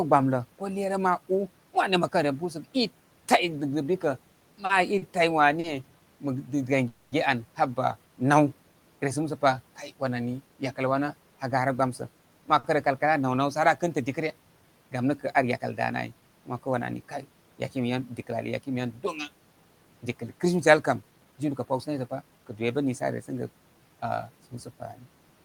gbamlə, ko lera ma ú wane mə kən ren púsəgə. I tay bikə ma i tay wane mə gange án haba. Naw resə musə pa. kay wananni yakəl wanə aa garə gbamsə. Ma wakə rəkal kal aa náw náw sə har aa kɨntə dikəryə. Gam nə kə ar yakəl danə ai. Mə ‘wakə wan ani kay yakimi yan. Dikəl al yakimi yan doŋa. Dikəl kristimiti al kam, jiwlə kə pawshe nay sə pá. Kə do é bə niisə aa re resənəgə ah sə musə pa ani.